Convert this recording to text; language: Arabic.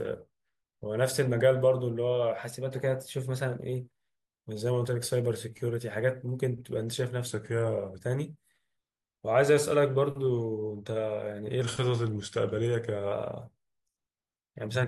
هو نفس المجال برضو اللي هو حاسبات وكده تشوف مثلا إيه، زي ما قلت لك سايبر سيكيورتي حاجات ممكن تبقى انت شايف نفسك فيها تاني وعايز اسالك برضو انت يعني ايه الخطط المستقبليه ك يعني مثلا